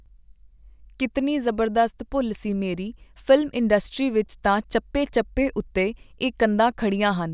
ਕੀਤਨੀ ਜ਼ਬਰਦਸਤ ਭੁੱਲ ਸੀ ਮੇਰੀ! ਫ਼ਿਲਮ ਇੰਡਸਟਰੀ ਵਿਚ ਤਾਂ ਚੱਪੇ-ਚੱਪੇ ਉਤੇ ਇਹ ਕੰਧਾਂ ਖੜੀਆਂ ਹਨ.